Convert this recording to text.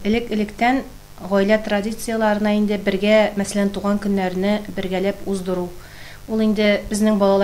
Элек-электән гаилә традицияларына инде бірге мәсәлән, туған көннәрне бергәләп уздыру. Ул инде безнең балалар